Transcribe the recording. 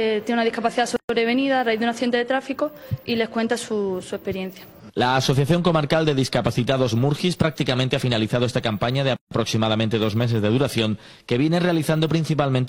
eh, tiene una discapacidad sobrevenida a raíz de un accidente de tráfico y les cuenta su experiencia. La Asociación Comarcal de Discapacitados Murgis prácticamente ha finalizado esta campaña de aproximadamente dos meses de duración que viene realizando principalmente